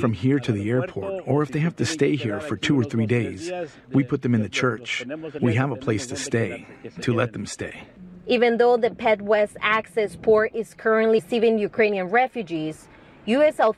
from here to the airport, or if they have to stay here for two or three days, we put them in the church. We have a place to stay, to let them stay. Even though the PedWest access port is currently receiving Ukrainian refugees, U.S.